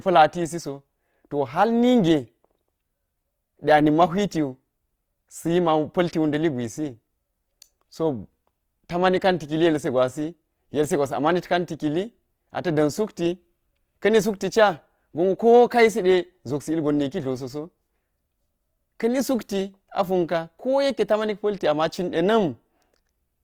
pa̱lati siso, to har ninge ɗe anikma̱ huitiwu. Sayima pa̱lti wuldalli gwisi, so ta̱ma̱ni kanti kili yelsi gwa̱si, yelsi gwa̱ ama̱nit ka̱nti kili, ata̱ da̱n sukti kani sukt ca̱, gonwo koka̱ yiside zopsi ilgon niki tloso, ka̱ni sukti apunka ko yekke ta, manik pa̱lti, amma cin denam